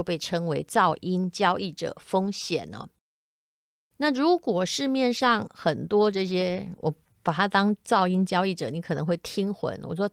被称为噪音交易者风险呢？那如果市面上很多这些，我把它当噪音交易者，你可能会听混。我说